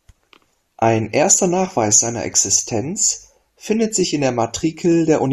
Ein erster Nachweis seiner Existenz findet sich in der Matrikel der